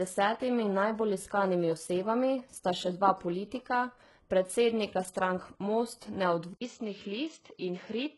desetimi najbolj iskanimi osebami sta še dva politika, predsednika strank Most neodvisnih list in Hrid,